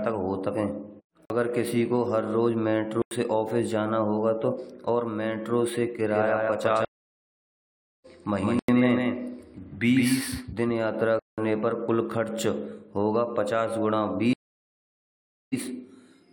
तक हो सके। अगर किसी को हर रोज मेट्रो से ऑफिस जाना होवे। तो मेट्रो से किराया पचास महीने में बीस दिन यात्रा करने पर खर्च होगा कुल (पचास गुणा बीस